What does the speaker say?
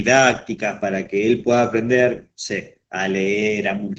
didácticas para que él pueda aprender, no sé, a leer, a